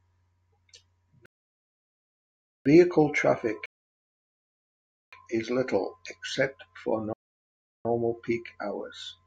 Vehicle traffic is little except for normal peak hours.